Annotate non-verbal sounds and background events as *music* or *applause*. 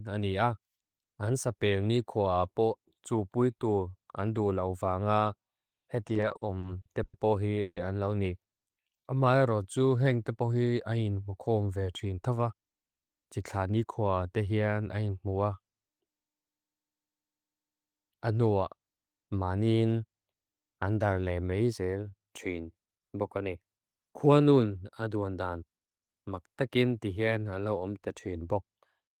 a ni a. *hesitation* An sabeng ni kua po tsu puitu an du lofa nga. Hetia om tepo hi an lo ni. *hesitation* A mai ro tsu heng tepo hi ayin wakom ve tsuin tava. Jitla ni kua de hean ayin mua. *hesitation* Anua, ma nin, an dar le meisel, tsuin. Bukane, kua nun a duan dan. Mak takin di hean a lo om ta tsuin buk. *hesitation*